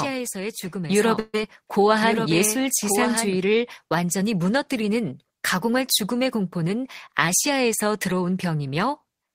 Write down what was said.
베네치아에서의 죽음에서 유럽의 고아한 예술 지상주의를 완전히 무너뜨리는 가공할 죽음의 공포는 아시아에서 들어온 병이며